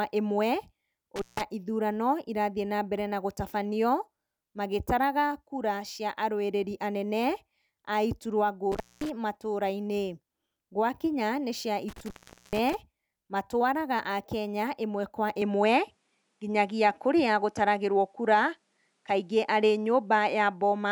ĩmwe ithurano irathiĩ nambere na gũtabanio, magĩtaraga kura cia arũĩrĩri anene a iturwa ngũrani matũra-inĩ. Gwakinya nĩ cia matwaraga akenya ĩmwe kwa ĩmwe nginyagia kũrĩa gũtaragĩrwo kura, kaingĩ arĩ nyũmba ya Bomas,